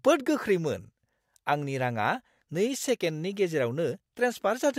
जोबोद गोख्रैमोन। आंनि रांङा 2 सेकेन्डनि गेजेरावनो ट्रेन्सफार